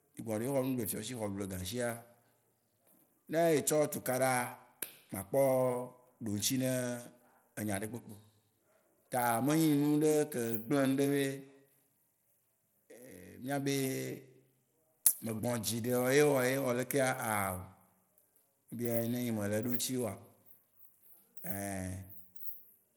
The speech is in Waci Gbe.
Dzi gbɔ̃ ɖɛ ye xɔ nu ɖu le fiɔ si xɔ ɖu le ga sia, ne etsɔ tukaɖaa, ma akpɔ ɖo ŋuti ne enya ɖe kpekpeo. Ta me nye nu ɖe ke gble nuɖe be mía be mè gbɔ̃ dzi ɖɛo ye wɔ ye wɔ lekea, awoo.